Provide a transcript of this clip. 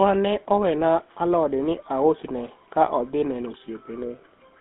ne owena alode ni ausne ka odhi neno osiepne